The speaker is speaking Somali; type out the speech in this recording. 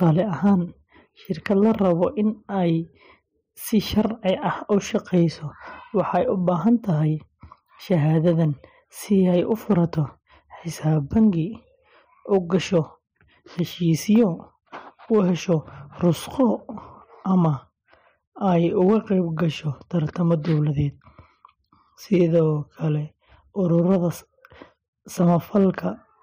Tusaale ahaan, shirkad la rabo in ay si sharci ah u shaqeyso waxay u baahan tahay shahaadadan si ay u furato xisaab bangi, u gasho heshiisyo, u hesho rukhsado, ama ay uga qeyb gasho tartamo dowladeed. Sidoo kale, ururada samafalka,